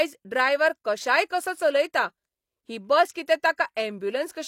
आयज ड्रायव्हर कशायकसो चलयता. ही बस कितें ताका ऍम्ब्युलंस कशी